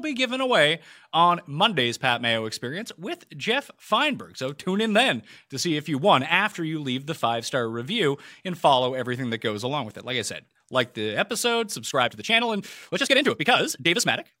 be given away on Monday's Pat Mayo Experience with Jeff Feinberg. So tune in then to see if you won after you leave the five star review and follow everything that goes along with it. Like I said, like the episode, subscribe to the channel, and let's just get into it because Davis Mattek